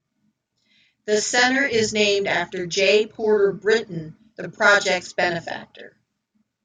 The center is named after J. Porter Brinton, the project's benefactor.